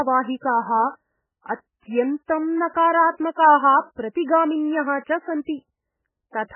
अत्यन्तं नकारात्मकाः प्रतिगामिन्यः च सन्ति,